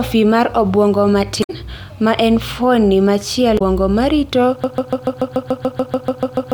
mar obwongo matin, ma en fuoni machielo obwongo ma rito